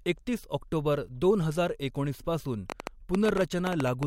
एकतीस ऑक्टोबर दोन हजार एकोणीस पासून पुनर्रचना लागू